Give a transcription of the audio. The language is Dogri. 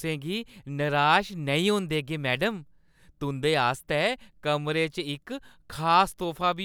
तुसें गी निराश नेईं होन देगे, मैडम। तुंʼदे आस्तै कमरे च इक खास तोह्फा